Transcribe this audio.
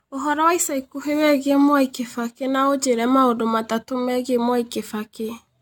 Ũhoro wa ica ikuhĩ wĩgiĩ Mwai Kibaki na ũnjĩĩre maũndũ matatũ megiĩ Mwai Kibaki